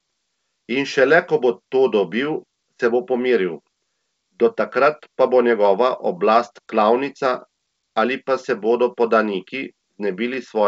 In šele ko bo to dobil, se bo pomiril, do takrat pa bo njegova oblast klavnica ali pa se bodo podaniki znebili